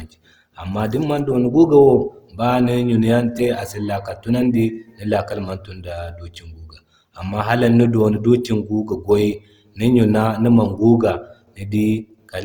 Amma din man dooni guuga wo bani nin ɲunayan te asin lakkal tunandi ni lakal man tun ŋda guugan duke. Amma hal ni dooni duken guuga goy ni ɲuna niman guuga ni dii kan